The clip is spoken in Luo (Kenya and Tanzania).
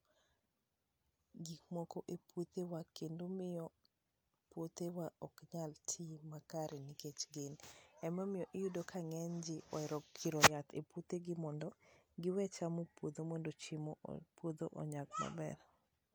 gik moko e puothewa kendo miyo puothewa ok nyal ti makare nikech gin emo miyo iyudo ka ngany ji ohero kiro yath e puothe gi mondo giwe chamo chiemo mondo puodho onyag maber